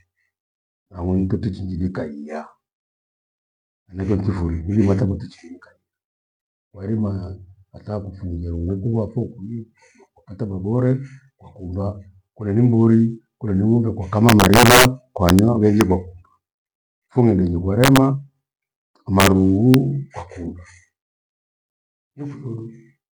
nawo nitoti chinjinika inya, enaicho ntifurie hivimbaka ndotichinika kwairima ata akufungie rungu kuwapho kwi hata mabore kwakuvaa kweri mburi kwenye ng'ombe kwa kama maripha kwanyionge ribo funu nyingi kwarema marughu kwakugha.